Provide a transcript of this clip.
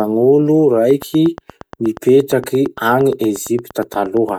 gn'olo raiky nipetraky agny Ezipta taloha.